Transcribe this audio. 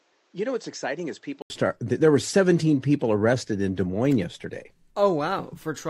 You know what's exciting is people start. There were 17 people arrested in Des Moines yesterday. Oh wow! For